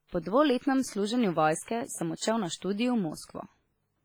Po dvoletnem služenju vojske sem odšel na študij v Moskvo.